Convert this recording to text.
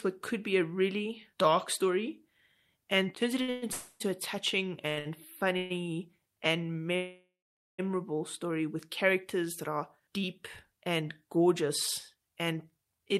what could be a really dark story and turns it into a touching and funny and memorable story with characters that are deep and gorgeous, and it